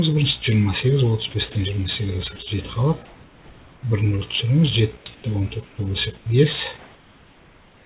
бірінші 28 35-тен 28 жасақ 7 қалады бір нөл түсіреміз 70-ті 14-ке бөлсек 5